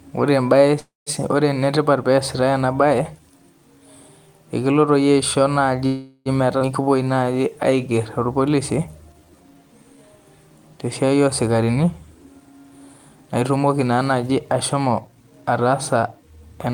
Ore ebae ore enetipat peesitai enabae, ekilo toi aisho naji metaa tenikipoi naji aiger torpolisi, tesiai osikarini, naitumoki naa naji ashomo ataasa